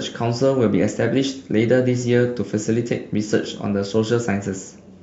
council will be established later this year to facilitate research on the social sciences